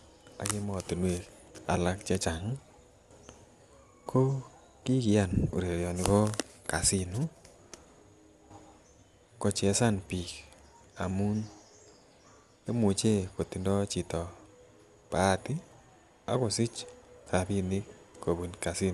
ak emotinwek alak chechang ih ko kikiyan urerioni bo casino kochesan biik amun imuche kotindoo chito bahati akosich rapinik kobun casino